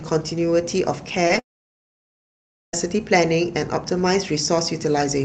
continuity of care capacity planning and optimise resource utilisation